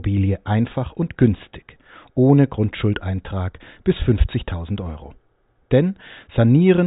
Immobilie einfach und günstig, ohne Grundschuldeintrag bis 50.000 Euro. Denn Sanieren